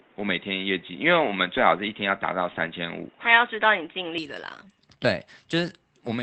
我每天业绩，因为我们最好是一天要达到三千五。他要知道你尽力了啦。对，就是我们